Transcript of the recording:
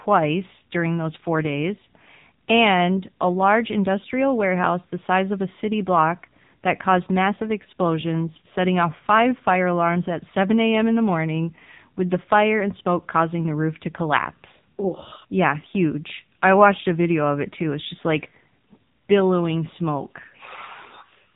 twice during those four days. And a large industrial warehouse the size of a city block that caused massive explosions, setting off five fire alarms at 7 a.m. in the morning, with the fire and smoke causing the roof to collapse. Ugh. Yeah, huge. I watched a video of it too. It's just like billowing smoke.